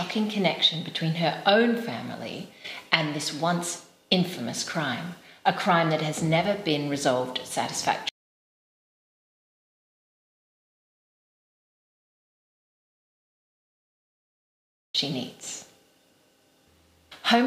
shocking connection between her own family and this once infamous crime, a crime that has never been resolved satisfactorily. she needs.